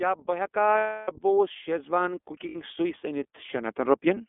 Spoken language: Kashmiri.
کیٛاہ بہٕ ہٮ۪کا بوس شیٖٖزوان کُکِنٛگ سوس أنِتھ شیٚن ہتنَ رۄپٮ۪ن۔